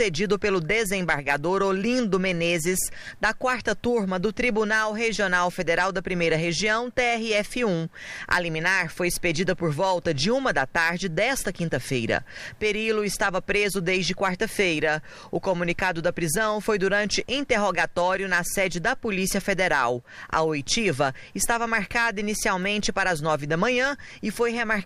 concedido pelo desembargador Olindo Menezes, da quarta turma do Tribunal Regional Federal da Primeira Região, TRF1. A liminar foi expedida por volta de uma da tarde desta quinta-feira. Perillo estava preso desde quarta-feira. O comunicado da prisão foi durante interrogatório na sede da Polícia Federal. A oitiva estava marcada inicialmente para as nove da manhã e foi remarcada